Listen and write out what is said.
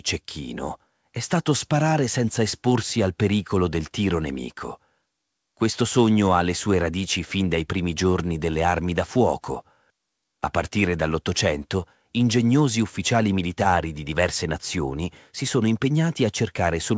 cecchino è stato sparare senza esporsi al pericolo del tiro nemico. Questo sogno ha le sue radici fin dai primi giorni delle armi da fuoco. A partire dall'Ottocento, ingegnosi ufficiali militari di diverse nazioni si sono impegnati a cercare